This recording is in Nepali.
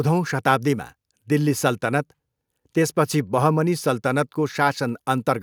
चौधौँ शताब्दीमा दिल्ली सल्तनत, त्यसपछि बहमनी सल्तनतको शासनअन्तर्गत